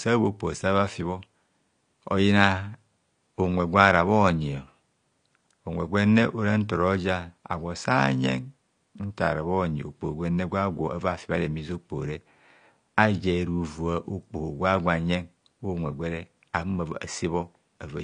okpoho sava fibho oyina unwe gwa ra bho nyi unwe gwenne ora ntoroja agwo sa nyen ntar rabhonyi okpoho gwenne gwa gwo ava fi bha remiza okpoho re aje ruvua okpoho gwa gwo anyen bha unwe gwere ahumord ase bho ava